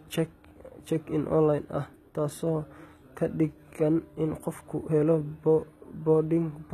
check-in online ah, taasoo ka dhigan in qofku helo boarding